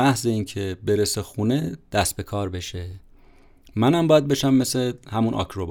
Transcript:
محض اینکه برسه خونه دست به کار بشه منم باید بشم مثل همون